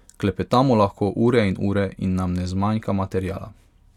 Klepetamo lahko ure in ure in nam ne zmanjka materiala.